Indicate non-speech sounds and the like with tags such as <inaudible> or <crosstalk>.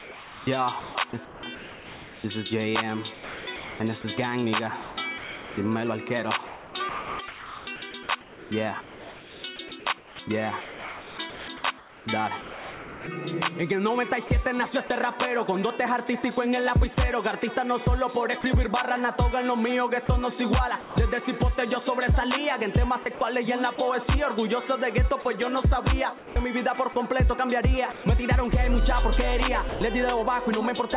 Yo, <laughs> this is JM, and this is Gang Nigga, Dímelo Alquero. Yeah, yeah. En el 97 nació este rapero Con dotes artísticos en el lapicero Que artista no solo por escribir barras toca en lo mío, que esto no iguala Desde cipote yo sobresalía Que en temas textuales y en la poesía Orgulloso de gueto pues yo no sabía Que mi vida por completo cambiaría Me tiraron que hay mucha porquería Le di de bajo y no me